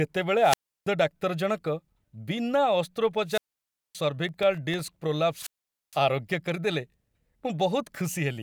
ଯେତେବେଳେ ଡାକ୍ତର ଜଣକ ବିନା ଅସ୍ତ୍ରୋପଚାରରେ ସର୍ଭିକାଲ ଡିସ୍କ ପ୍ରୋଲାପ୍ସକୁ ଆରୋଗ୍ୟ କରିଦେଲେ, ମୁଁ ବହୁତ ଖୁସି ହେଲି।